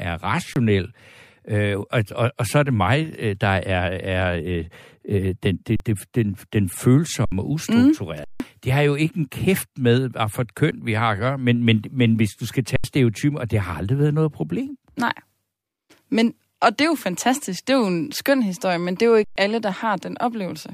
er rationel. Øh, og, og, og så er det mig, øh, der er, er øh, øh den, den, den, den følsomme og ustrukturerede. Det har jo ikke en kæft med, hvad for et køn vi har at gøre, men, men, men hvis du skal tage stereotyper, og det har aldrig været noget problem. Nej. Men og det er jo fantastisk. Det er jo en skøn historie, men det er jo ikke alle, der har den oplevelse.